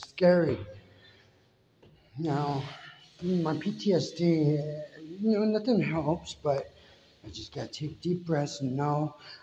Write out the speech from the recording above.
scary. Now my PTSD, you know, nothing helps, but I just got to take deep breaths and know